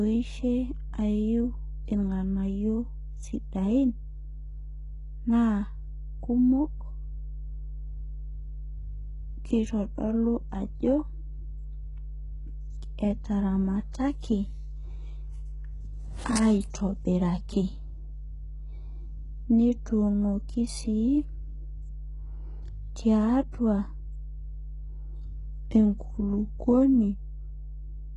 etoishe aiu ilganganayio sidai naa kumok eitodolu ajo etaramataki aitobiraki. Netuunoki sii tiatua ekulupuoni